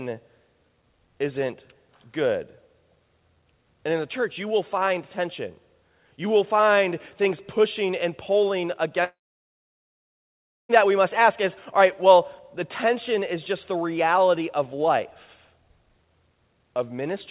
isn't good. And in the church, you will find tension. You will find things pushing and pulling against that we must ask is all right, well, the tension is just the reality of life of ministry.